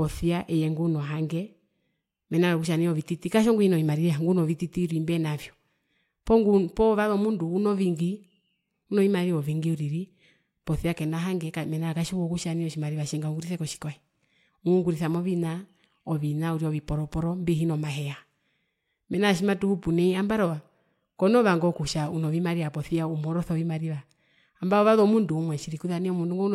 posia nguno hange mena kutja nai ovititi kaongo nguhina vyo posia nguno vititi uriri mbenavyo poo ovaza mundu unovingi uno vimariva ovingi uriri posia kena hange mena rokutja katjiwa kutja nai otjimariva tje ngaungurise kotjikwaye uungurisa movina ovina uriri oviporoporo mbihinamaheya mena rokutja thimatuhupu nai ambara konoo vanga kutja unovimariva posia umorosa ovimariva nambano uvasa omundu umwekuza nai omundu ngo uno